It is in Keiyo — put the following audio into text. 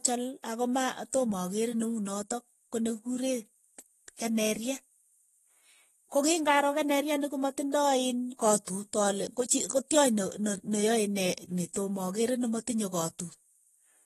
akoma toma akeere ne unotok ko ne kikuure keneriet, ko ki ng'aro keneriet ni komatindai iin katuut ale ko chii ko tiony ne- ne- neyae nee nitoma akere nemotinyei katuut,